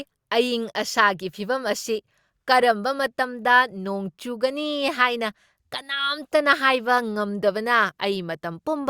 ꯑꯏꯪ ꯑꯁꯥꯒꯤ ꯐꯤꯚꯝ ꯑꯁꯤ ꯀꯔꯝꯕ ꯃꯇꯝꯗ ꯅꯣꯡ ꯆꯨꯒꯅꯤ ꯍꯥꯏꯅ ꯀꯅꯥꯝꯇꯅ ꯍꯥꯏꯕ ꯉꯝꯗꯕꯅ ꯑꯩ ꯃꯇꯝ ꯄꯨꯝꯕꯗ